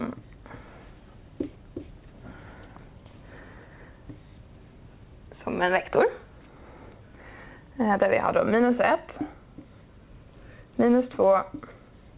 som en vektor. Eh, där vi har då minus 1, minus 2